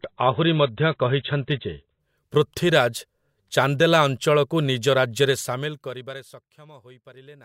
ଆହୁରି ମଧ୍ୟ କହିଛନ୍ତି ଯେ, ପୃଥ୍ୱୀରାଜ ଚାନ୍ଦେଲା ଅଞ୍ଚଳକୁ ନିଜ ରାଜ୍ୟରେ ସାମିଲ କରିବାରେ ସକ୍ଷମ ହୋଇପାରିଲେ